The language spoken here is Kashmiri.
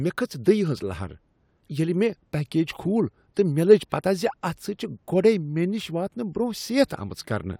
مےٚ کھٔژ دٕیہ ہنز لہر ییلِہ مےٚ پکیج کھول تہٕ مےٚ لٔج پتہٕ زِ اتھ سۭتۍ چھےٚ گۄڈے مےٚ نش واتنہٕ برونٛہہ سیتھ آمٕژ کرنہٕ۔